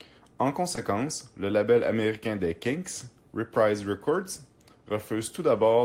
En conséquence, le label américain des Kinks, Reprise Records, refuse tout d'abord